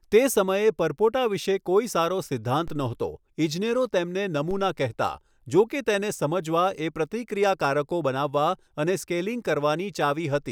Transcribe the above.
તે સમયે પરપોટા વિશે કોઈ સારો સિદ્ધાંત નહોતો ઇજનેરો તેમને નમૂના કહેતા જોકે તેને સમજવા એ પ્રતિક્રિયાકારકો બનાવવા અને સ્કેલિંગ કરવાની ચાવી હતી.